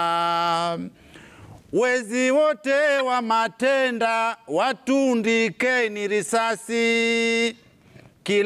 wezi wote wa matenda watundikeni risasi. Kila